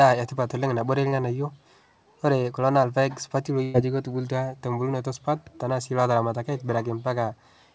endaa e tipat oleng' nabore irng'anayio, ore kulo naa irpaek supati elio ajo ketubulutua te mbulunoto supat tenaa sii lootaramataki aitibiraki mpaka